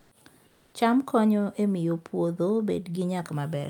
cham konyo e miyo puodho obed gi nyak maber